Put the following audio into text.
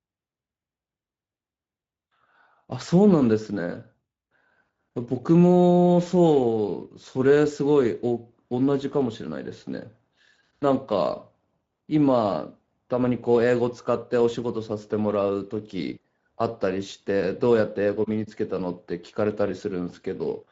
あ、そうなんですね。僕もそう、それすごいお、同じかもしれないですね。なんか、今、たまにこう、英語使ってお仕事させてもらう時あったりして、どうやって英語身につけたのって聞かれたりするんですけど、